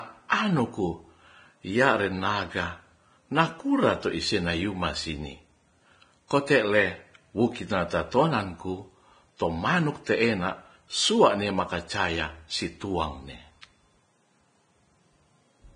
na anuh ku yaren naga nakura tu isenayuma sini kote'le wu kita tatonan ku tomanuk te'e suane makacaya si tuang ne